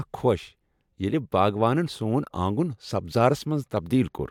خۄش ییٚلہ باگوانن سون آنگُن سبزارس منٛز تبدیل کوٚر۔